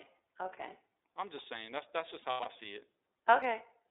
Okay. I'm just saying that's that's just how I see it. Okay.